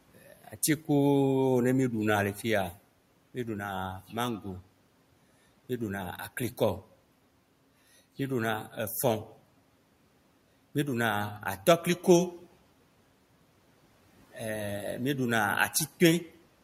Ati kowo ne mì ɖuna le fiya: mì ɖuna maŋgo, mì ɖuna aklikɔ, mì ɖuna efɔ̃, mì ɖuna atɔkliko, mì ɖuna atitɔ.